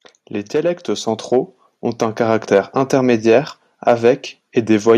Les dialectes centraux ont un caractère intermédiaire avec et des